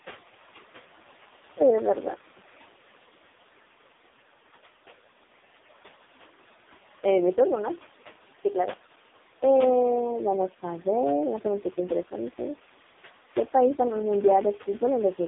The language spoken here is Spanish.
Es verdad. Eh, mi turno, ¿no? Sí, claro. Eh, vamos a ver, una preguntita interesante. ¿Qué país ganó el Mundial de Fútbol en